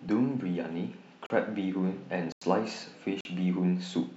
Dum Briyani Crab Bee Hoon and Sliced Fish Bee Hoon Soup